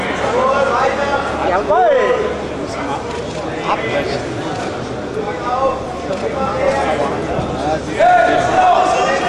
Schlager.